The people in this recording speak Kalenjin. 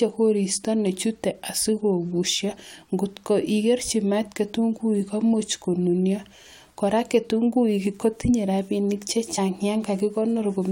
koristo nechute asikogusho. Ngotko igerchi maat kitunguik komuch konunio. Kora kitunguik kotinye rabinik chechang yo kakigonor komnye